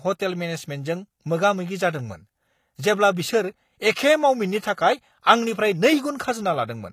Hotel मेनेजमेन्टजों मोगा-मोगि जादोंमोन, जेब्ला बिसोर एखे मावमिननि थाखाय आंनिफ्राय नैगुन खाजोना लादोंमोन।